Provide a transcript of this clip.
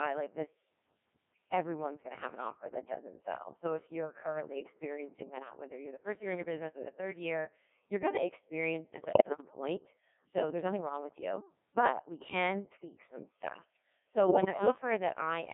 like this everyone's going to have an offer that doesn't sell. So if you're currently experiencing that, whether you're the first year in your business or the third year, you're going to experience this at some point. So there's nothing wrong with you, but we can tweak some stuff. So when an offer that I